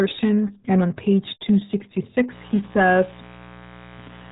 Peterson. And on page 266, he says,